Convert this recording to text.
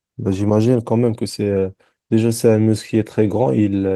Bah, j'imagine quand même que c'est. euh, Déjà, c'est un muscle qui est très grand. Il, euh,